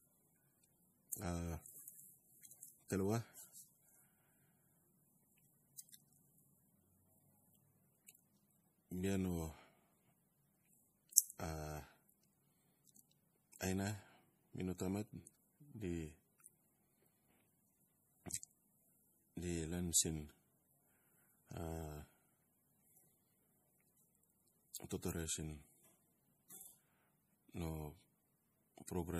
A talawa bia no aina mino tamat di nan siin a totore siin no prograame